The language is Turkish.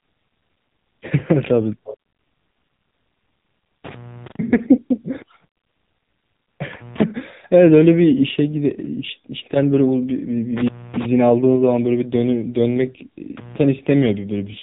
Evet Evet öyle bir işe gide iş- işten böyle u- bir, bir, bir- izin aldığın zaman böyle bir dönü dönmek e, insan istemiyor bir böyle bir